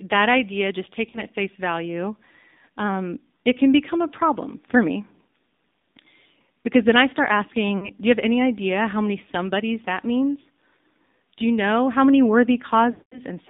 that idea, just taken at face value, um, it can become a problem for me. Because then I start asking, do you have any idea how many somebodies that means? Do you know how many worthy causes and